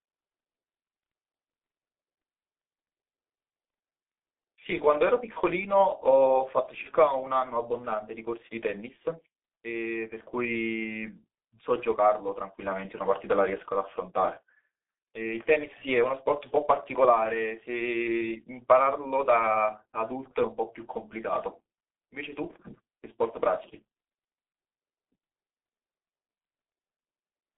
Sì, quando ero piccolino ho fatto circa un anno abbondante di corsi di tennis, e per cui so giocarlo tranquillamente, una partita la riesco ad affrontare. E il tennis sì, è uno sport un po' particolare, se impararlo da adulto è un po' più complicato. Invece tu, che sport pratichi?